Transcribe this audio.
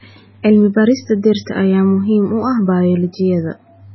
Cilmi-baarista dhirta ayaa muhiim u ah bayolojiyada.